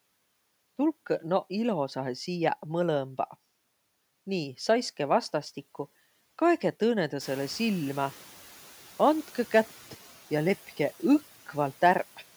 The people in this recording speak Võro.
Tulkõq noq ilosahe siiäq mõlõmbaq. Nii, saiskõq vastastikku, kaegõq tõõnõtõõsõlõ silmä, andkõq kätt ja lepkeq õkva ärq!